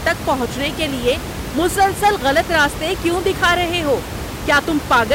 تک پہنچنے کیلئے مسلسل غلط راستے کیوں دکھا رہے ہو۔ کیا تم پاگل